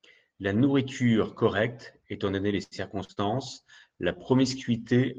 La nourriture correcte étant donné les circonstances, la promiscuité